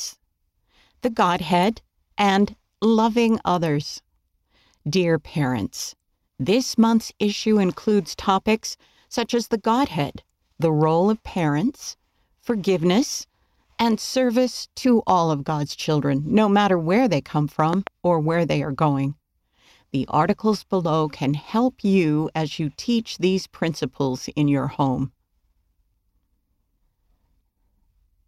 the Godhead, and loving others. Dear parents, this month's issue includes topics such as the Godhead, the role of parents, forgiveness, and service to all of God's children, no matter where they come from or where they are going. The articles below can help you as you teach these principles in your home.